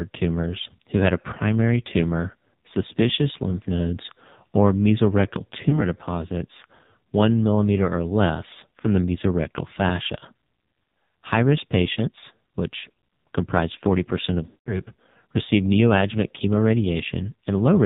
tumors who had a primary tumor, suspicious lymph nodes, or mesorectal tumor deposits 1 millimeter or less from the mesorectal fascia. High risk patients, which comprise 40% of received neoadjuvant chemoradiation, and low